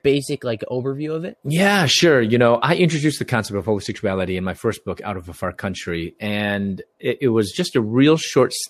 basic like overview of it? Yeah, sure. You know, I introduced the concept of holy sexuality in my first book, Out of a Far Country, and it, it was just a real short